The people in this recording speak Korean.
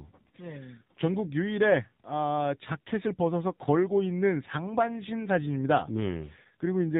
네. 전국 유일의 아, 자켓을 벗어서 걸고 있는 상반신 사진입니다. 네. 그리고 이제